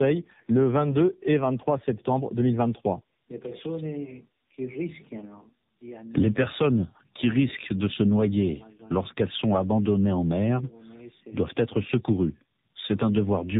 le 22 et 23 septembre 2023. Les personnes qui risquent de se noyer lorsqu'elles sont abandonnées en mer doivent être secourues. C'est un devoir